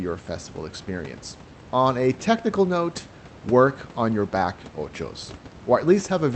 your festival experience. On a technical note, work on your back ochos, or at least have a